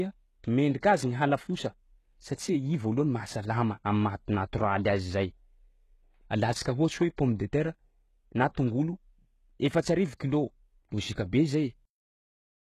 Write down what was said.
mendrika azy gny halafosa satsia i voalohany mahasalama am'maha-natoraly azy zay. Alantsika ohatsy hoe pomme de terra na tongolo efatsy arivo kilô lôjika be zay,